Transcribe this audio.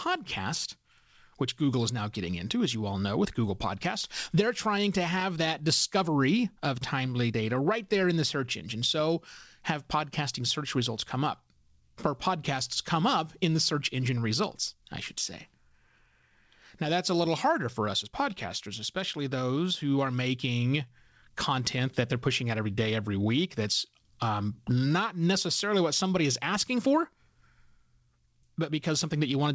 podcast, which Google is now getting into, as you all know, with Google Podcasts. They're trying to have that discovery of timely data right there in the search engine. So have podcasting search results come up, or podcasts come up in the search engine results, I should say. Now, that's a little harder for us as podcasters, especially those who are making content that they're pushing out every day, every week that's um, not necessarily what somebody is asking for but because something that you want